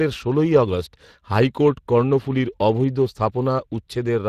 ষোলোই August high court কর্ণফুলীর অবৈধ স্থাপনা উচ্ছেদের